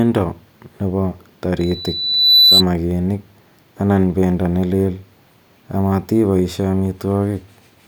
bendo nepo taritiik samaginik anan bendo nelel amatiboishe amitwokik